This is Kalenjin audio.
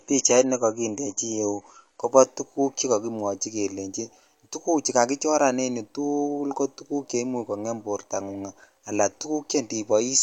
bichait nekokindechi yuu kelenchi tuguchu tukul ko tuguk che imuch kongem borta ngung tuguk che indiboishen